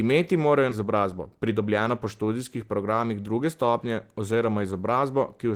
Imeti morajo izobrazbo, pridobljeno po študijskih programih druge stopnje, oziroma izobrazbo, ki